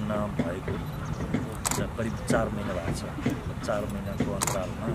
भएको करिब चार महिना भएको छ चार महिनाको अन्तरालमा